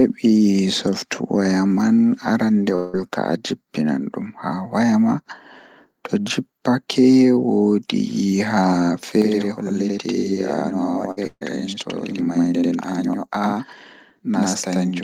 aheɓi softwaya mai aranndewol kam Naatude software ngal ngam waɗde ko aɗa waawi. Foti ngolli ko hoore, hokkude 'Install' kadi. Wakkil